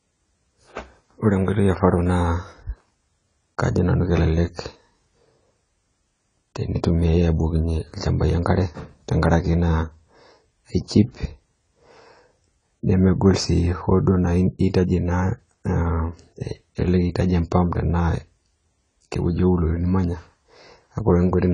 Ore enkoitoi e faro naa kajo nanu kelelek teneintumiyai abukokinye enkare tengaraki naa echiip nemegol sii oodo naa eitaji naa eloitaji empaamp anaa ke wueji nimanya aaku nkuti